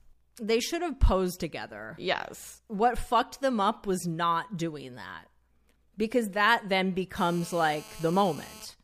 They should have posed together. Yes. What fucked them up was not doing that because that then becomes like the moment.